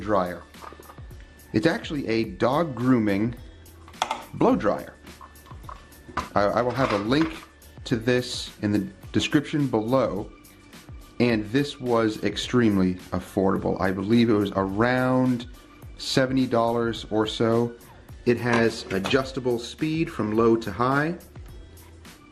dryer. It's actually a dog grooming blow dryer. I, I will have a link to this in the description below and this was extremely affordable. I believe it was around $70 or so it has adjustable speed from low to high.